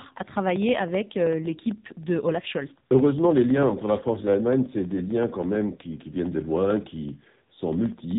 à travailler avec euh, l'équipe de Olaf Scholz Heureusement, les liens entre la France et l'Allemagne, c'est des liens quand même qui, viennent de loin, qui sont multiples.